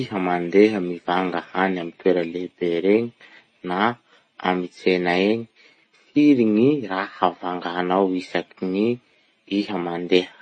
iha mandeha mivanga hany amy toera lehibe regny na amy tsena egny, firy gny raha vanganao isaky ny iha mandeha?